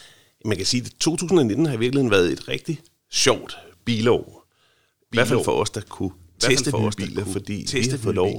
Man kan sige, at 2019 har i virkeligheden været et rigtig sjovt bilår. I hvert fald for os, der kunne teste nye biler, fordi vi har fået lov